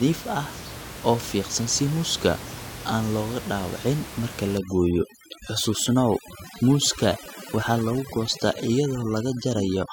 nadiif ah oo fiiqan si muuska aan looga dhaawicin marka la gooyo. Xusuusnow, muuska waxaa lagu goostaa iyadoo laga jarayo